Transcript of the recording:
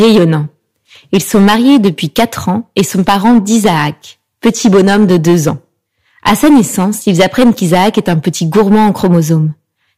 rayonnant. Ils sont mariés depuis 4 ans et sont parents d'Isaac, petit bonhomme de 2 ans. À sa naissance, ils apprennent qu'Isaac est un petit gourmand en chromosomes.